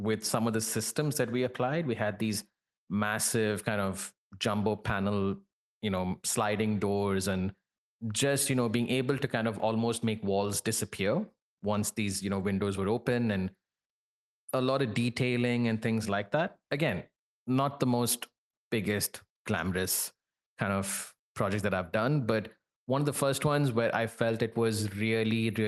with some of the systems that we applied. We had these massive kind of jumbo panel, you know, sliding doors and just you know being able to kind of almost make walls disappear once these you know windows were open and a lot of detailing and things like that again not the most biggest glamorous kind of project that i've done but one of the first ones where i felt it was really really